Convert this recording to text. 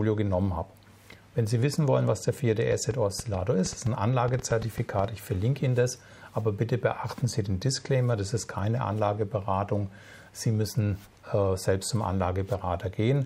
genommen habe. Wenn Sie wissen wollen, was der 4D Asset Oscillator ist, ist ein Anlagezertifikat. Ich verlinke Ihnen das aber bitte beachten Sie den Disclaimer, das ist keine Anlageberatung. Sie müssen äh, selbst zum Anlageberater gehen